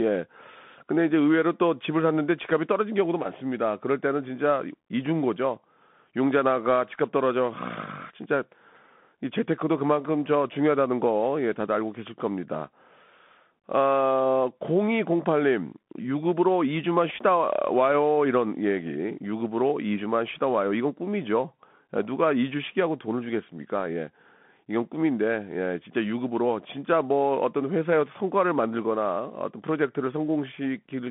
예. 근데 이제 의외로 또 집을 샀는데 집값이 떨어진 경우도 많습니다. 그럴 때는 진짜 이중고죠. 융자 나가 집값 떨어져. 하, 진짜 이 재테크도 그만큼 저 중요하다는 거 예, 다들 알고 계실 겁니다. 아, 어, 0208님, 유급으로 2주만 쉬다 와요. 이런 얘기. 유급으로 2주만 쉬다 와요. 이건 꿈이죠. 예, 누가 2주 쉬게 하고 돈을 주겠습니까? 예. 이건 꿈인데, 예, 진짜 유급으로, 진짜 뭐 어떤 회사의 에 성과를 만들거나 어떤 프로젝트를 성공시킬